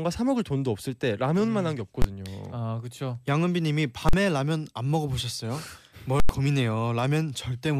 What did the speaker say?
뭔가 사 먹을 돈도 없을 때 라면만한 게 없거든요. 아 그렇죠. 양은비님이 밤에 라면 안 먹어보셨어요? 뭘 고민해요. 라면 절대